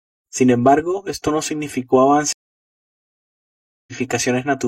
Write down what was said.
Sin embargo esto no significó avances clasificaciones